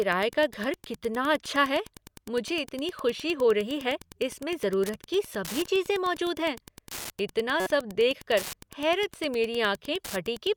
किराये का घर कितना अच्छा है! मुझे इतनी खुशी हो रही है इसमें ज़रूरत की सभी चीज़ें मौजूद हैं। इतना सब देखकर हैरत से मेरी आँखें फटी की